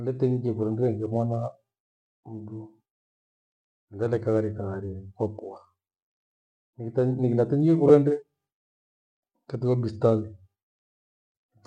letenyinje kurende inge mwana mdu, nighende nikaghararie ghararie nkokua ningi- ningitanyio nikurende ngetiyo bistali. Ipho